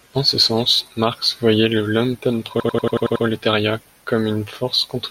En ce sens, Marx voyait le lumpenprolétariat comme une force